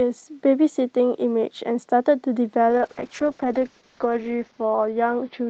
its babysitting image and started to develop actual pedagogy for young